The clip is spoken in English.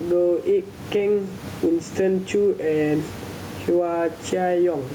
Goh Eck Kheng Winston Choo and Hua Chai Yong